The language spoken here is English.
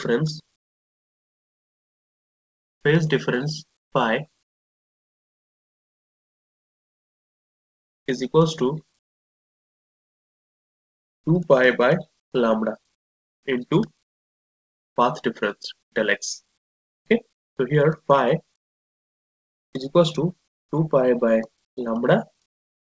difference phase difference phi is equals to 2 pi by lambda into path difference del x okay so here phi is equals to 2 pi by lambda